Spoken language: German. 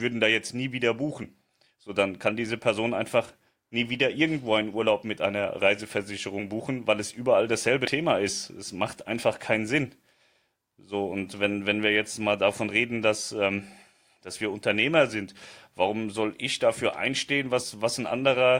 würden da jetzt nie wieder buchen. So, dann kann diese Person einfach nie wieder irgendwo einen Urlaub mit einer Reiseversicherung buchen, weil es überall dasselbe Thema ist. Es macht einfach keinen Sinn. So, und wenn, wenn wir jetzt mal davon reden, dass, ähm, dass wir Unternehmer sind, warum soll ich dafür einstehen, was, was ein anderer